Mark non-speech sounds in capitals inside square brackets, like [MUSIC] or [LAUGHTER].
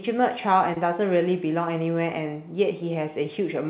[UNINTELLIGIBLE] child and doesn't really belong anywhere and yet he has a huge